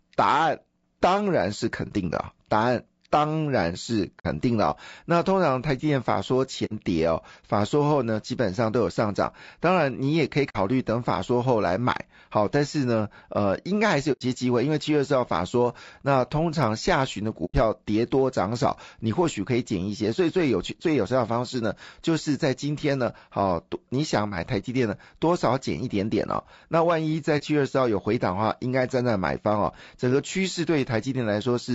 答案。当然是肯定的答案。当然是肯定了。那通常台积电法说前跌哦，法说后呢，基本上都有上涨。当然，你也可以考虑等法说后来买好，但是呢，呃，应该还是有些机会，因为七月四号法说，那通常下旬的股票跌多涨少，你或许可以减一些。所以最有趣、最有效的方式呢，就是在今天呢，好，多你想买台积电呢，多少减一点点哦。那万一在七月四号有回档的话，应该站在买方哦。整个趋势对于台积电来说是